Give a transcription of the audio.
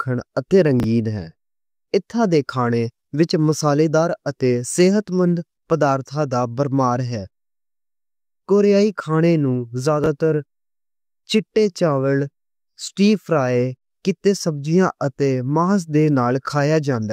تے رنگین ہے۔ ایتھے دے کھانے وچ مصالحے دار تے صحت مند مواد دی بھرمار ہے۔ کوریائی کھانے نوں اکثر چِٹے چاول، سٹر فرائ کیتے سبزیاں تے ماس دے نال کھائے جاندے